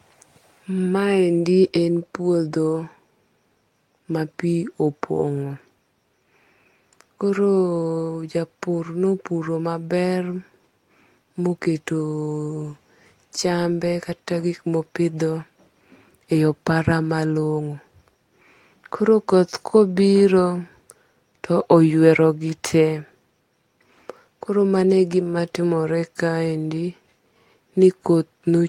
Ma endi en puodho ma pi opong'o. Koro japur nopuro maber moketo chambe kata gik mopidho e opara malong'o. Koro koth kobiro, to oywero gi te. Koro mano e gima timore ka endi ni koth